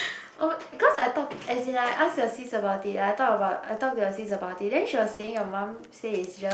oh because I thought as in I asked your sis about it I talked I talked to your sis about it then your mum says it